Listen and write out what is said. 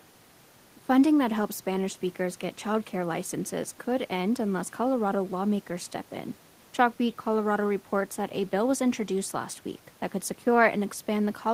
Funding that helps Spanish speakers get childcare licenses could end unless Colorado lawmakers step in. Chalkbeat Colorado reports that a bill was introduced last week that could secure and expand the